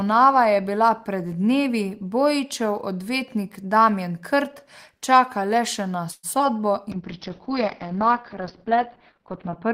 obravnava je bila pred dnevi, Bojićev odvetnik Damjan Krt čaka le še na sodbo in pričakuje enak razplet kot na